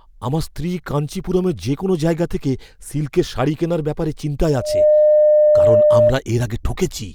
আমার স্ত্রী কাঞ্চিপুরমের যে কোনও জায়গা থেকে সিল্কের শাড়ি কেনার ব্যাপারে চিন্তায় আছে, কারণ আমরা এর আগে ঠকেছি।